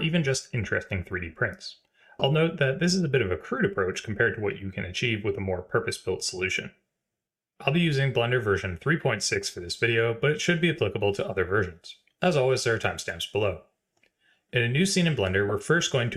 even just interesting 3D prints. I'll note that this is a bit of a crude approach compared to what you can achieve with a more purpose-built solution. I'll be using Blender version 3.6 for this video, but it should be applicable to other versions. As always, there are timestamps below. In a new scene in Blender, we're first going to